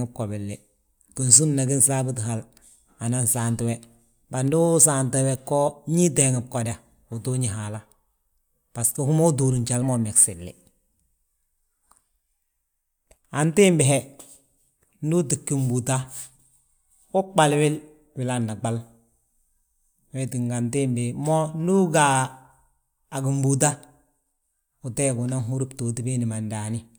bgo billi, ginsúmna gi nsaabu hal, anan saanti we. Bari ndu usaanti we go ñí teeŋi bgoda utooñi Haala, basgo hú ma uu ttúur njali ma umegesilni. Antimbi he ndu uti gí mbúuta, uɓal wil, wilaana ɓal, Wee tínga antimbi mo ndu uga gimbúuta, uteegu unan húri btooti biindi ma ndaani.